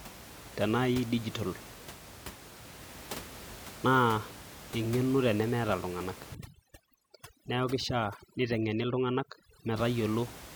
tenai dijital naa eng'eno tenemeeta iltung'anak neeku kishaa teniteng'eni iltung'anak metayiolo